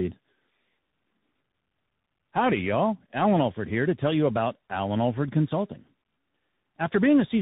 Howdy, y'all. Allan Alford here to tell you about Allan Alford Consulting. After being a CISO